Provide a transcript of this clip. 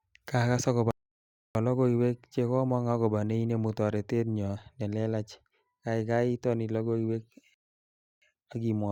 Kakass akobo logoiwek chekomong akobo neinemu toretat nyo ne lelach ,kaikai itoni logoiwek akimwowo